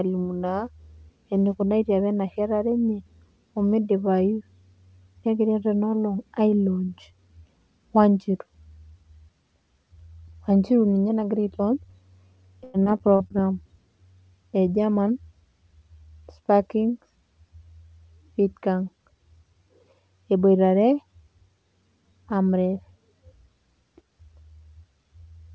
alimu naa enakunatie ena shetare enye, oimidipayu nengirae tena olong ai launch wanjiru, wanjiru ninye nangira ailaunch ena program e german sparkin vitang eboitare emref.